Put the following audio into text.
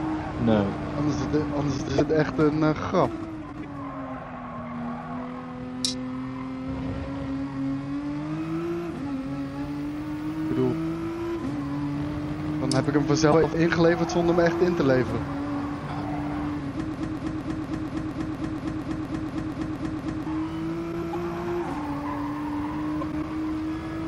Nee. Anders is dit, anders is dit echt een eh, grap. Ik bedoel, dan heb ik hem vanzelf wel ingeleverd zonder hem echt in te leveren.